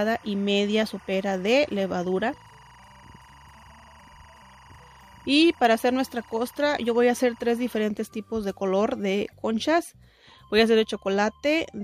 y media sopera de levadura. Y para hacer nuestra costra, yo voy a hacer tres diferentes tipos de color de conchas. Voy a hacer de chocolate, de